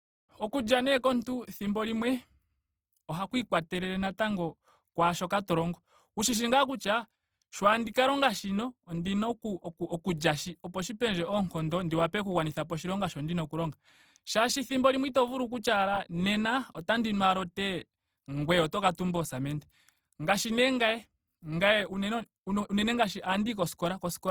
Okulya nee komuntu ethimbo limwe ohaku ikwatelele natango kwaashoka to longo. wu shishi ngaa kutya sho tandi ka longa shino ondina oku- okulya shi opo shi pendje oonkondo ndi wape oku gwanithapo oshilonga sho ndina oku longa shaashi ethimbo limwe ito vulu okutya ashike nena otandi nu ashike o tea. ngoye otoka tumba oosamende. Ngaashi nee ngame. ngame unene unene ngaashi ohandiyi koskola. koskola